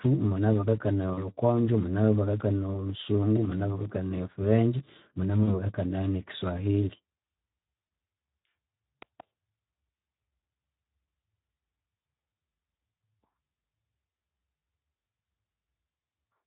mune abakakanaya olhukonzo, mune abakakanaya olhusungu, mune abakakanaya e french, munemu nabakakanaya ne kiswahili.